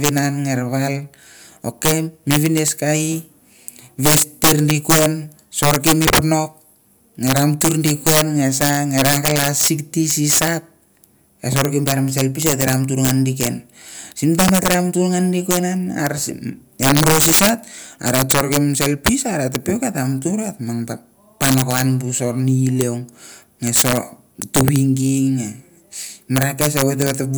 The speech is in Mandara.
ter di dwen chorke me ponok galas ramatur di kuwan ra galas sikiti sisat choroke me selpis martur di ken ian me sim taim et tamatur ngan di ken a me rosisat et eh soroke me selpis et ramatur panawam bu ilieanang soretuingi simi ra kes et wit na